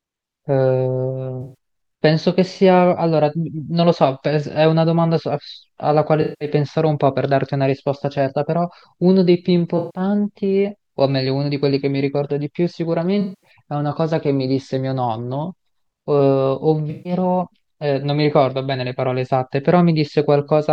Eh, penso che sia, allora, n- non lo so, pes- è una domanda so- alla quale pensare un po' per darti una risposta certa, però uno dei più importanti, o meglio, uno di quelli che mi ricordo di più sicuramente, è una cosa che mi disse mio nonno, eh, ovvero, eh, non mi ricordo bene le parole esatte, però mi disse qualcosa